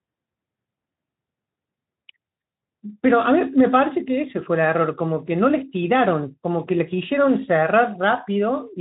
Pero a mí me parece que ese fue el error, como que no les tiraron, como que le quisieron cerrar rápido